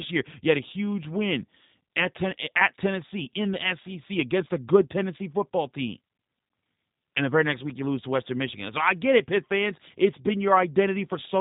year. You had a huge win at ten- at Tennessee in the SEC against a good Tennessee football team. And the very next week, you lose to Western Michigan. So I get it, Pitt fans. It's been your identity for so